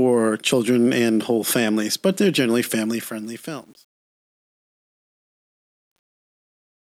for children and whole families, but they're generally family friendly films. So,